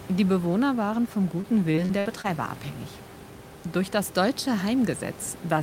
Die Bewohner waren vom guten Willen der Betreiber abhängig. Durch das deutsche Heimgesetz, das